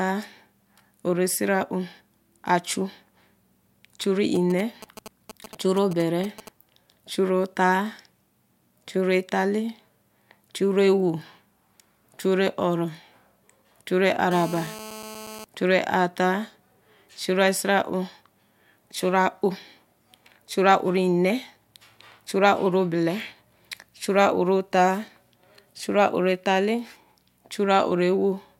a'o sira-o achu achuri-nne achu-obere achuri-o'tae achuri-tale achuri-ɛro achuri-oro auchur-araba anehuri-atah auchuri-sira o achuru ‘a o. achuri-a'o nne achur a'o bere auchuri a'o tale auchuri a'o ɛro